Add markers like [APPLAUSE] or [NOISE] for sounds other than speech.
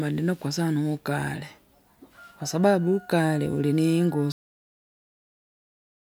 ndinokwa sana uwugale, [NOISE] kwasababu ugale uliningusu